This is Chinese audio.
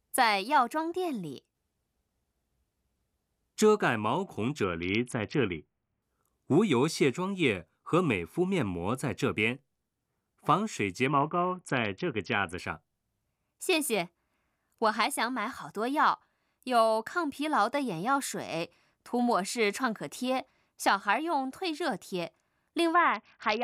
在药妆店里，遮盖毛孔啫喱在这里，无油卸妆液和美肤面膜在这边，防水睫毛膏在这个架子上。谢谢，我还想买好多药，有抗疲劳的眼药水、涂抹式创可贴、小孩用退热贴，另外还